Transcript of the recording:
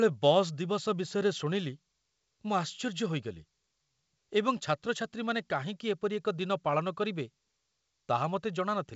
Bus ଦିବସ ବିଷୟରେ ଶୁଣିଲି ମୁଁ ଆଶ୍ଚର୍ଯ୍ୟ ହୋଇଗଲି, ଏବଂ ଛାତ୍ରଛାତ୍ରୀମାନେ କାହିଁକି ଏପରି ଏକ ଦିନ ପାଳନ କରିବେ ତାହା ମୋତେ ଜଣା ନଥିଲା।